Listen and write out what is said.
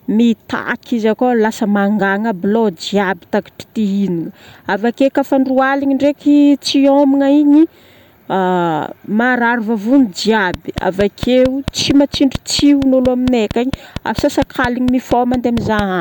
mitaky izy akao lasa mangagna aby loha jiaby. Avake kafa andro aligny ndraiky tsy homagna igny marary vavony jiaby, avakeo tsy mahatsindry tsihy hoy ny olo aminay akagny, amin'ny sasakaligny mandeha mifoha mizaha